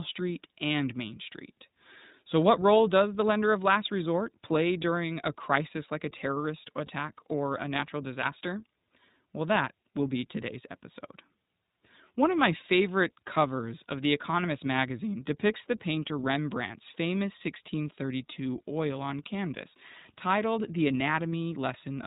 Street and Main Street. So, what role does the lender of last resort play during a crisis like a terrorist attack or a natural disaster? Well, that will be today's episode. One of my favorite covers of The Economist magazine depicts the painter Rembrandt's famous 1632 oil on canvas, titled The Anatomy Lesson